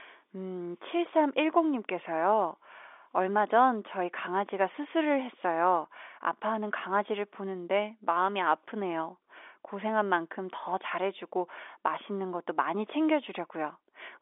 음, 7310님께서요. 얼마 전 저희 강아지가 수술을 했어요. 아파하는 강아지를 보는데 마음이 아프네요. 고생한 만큼 더 잘해주고 맛있는 것도 많이 챙겨주려고요.